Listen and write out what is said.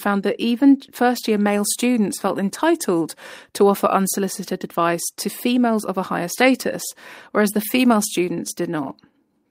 found that even first year male students felt entitled to offer unsolicited advice to females of a higher status, whereas the female students did not.